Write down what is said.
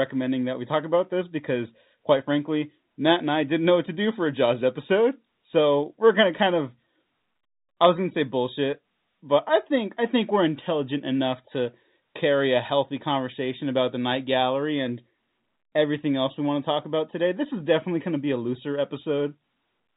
recommending that we talk about this because, quite frankly, Matt and I didn't know what to do for a Jaws episode. So we're gonna kind of, I was gonna say bullshit, but I think I think we're intelligent enough to carry a healthy conversation about the Night Gallery and everything else we want to talk about today. This is definitely going to be a looser episode,